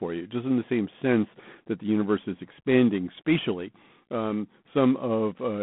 for you, just in the same sense that the universe is expanding spatially. Um, some of uh,